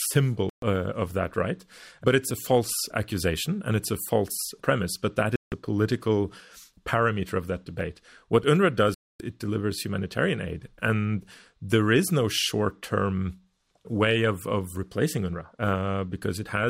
symbol uh, of that right. But it's a false accusation and it's a false premise. But that the political parameter of that debate. What UNRWA does it delivers humanitarian aid, and there is no short term way of, of replacing UNRWA uh, because it has